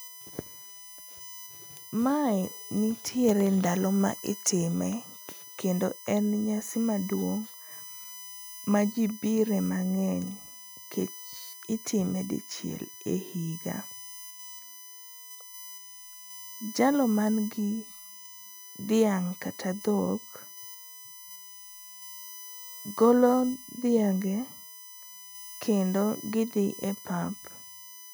mae nitiere ndalo ma itime kendo en nyasi maduong' ma jibire mang'eny nikech itime dichiel e higa. Jalo manigi dhiang' kata dhok, golo dhiange kendo gidhi epap